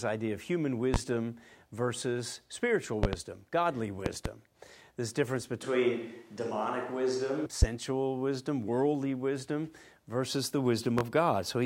idea of human wisdom versus spiritual wisdom, godly wisdom this difference between demonic wisdom, sensual wisdom, worldly wisdom versus the wisdom of God. So